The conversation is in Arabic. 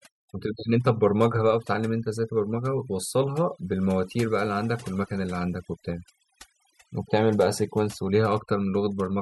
وتبدأ ان انت تبرمجها بقى وتتعلم انت ازاي تبرمجها وتوصلها بالمواتير بقى اللي عندك والمكن اللي عندك وبتاع وبتعمل بقى سيكونس وليها اكتر من لغة برمجة